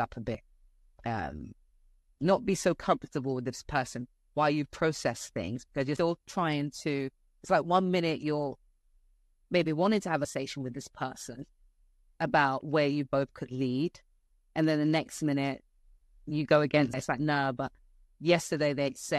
up a bit um, not be so comfortable with this person while you process things because you're still trying to it's like one minute you're maybe wanting to have conversation with this person about where you both could lead. And then the next minute you go against that. It's like, no, but yesterday they said